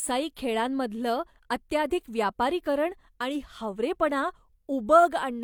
व्यावसायिक खेळांमधलं अत्याधिक व्यापारीकरण आणि हावरेपणा उबग आणणारा